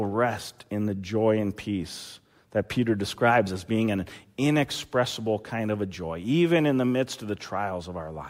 rest in the joy and peace that Peter describes as being an inexpressible kind of a joy, even in the midst of the trials of our